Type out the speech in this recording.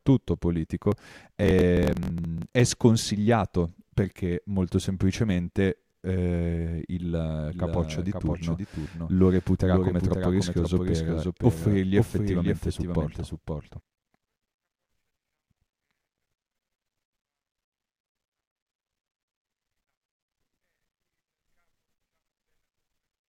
politico, ehm, è sconsigliato perché molto semplicemente eh, il capoccia di turno lo reputerà come troppo rischioso per offrirgli effettivamente supporto.